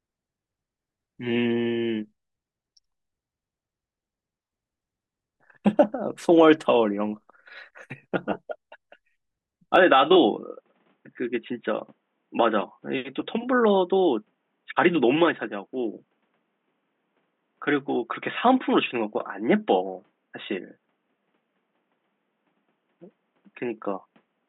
음, 송월 타월 이런 거. 아니, 나도 그게 진짜 맞아. 이게 또 텀블러도 자리도 너무 많이 차지하고 그리고 그렇게 사은품으로 주는 거 안 예뻐. 사실. 그니까.